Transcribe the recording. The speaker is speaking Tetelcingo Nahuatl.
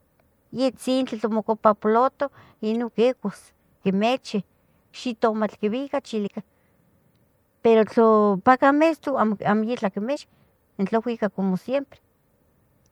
yetzintli tli mocu ipa plotoh ino quicuas quimecheh, xitomatl quibica, chili quibica, pero tlu ompacah mestu amo amo itlah quimichih itlah cuica como siempre,